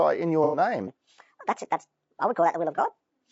in your name. That's it. That's I would call that the will of God.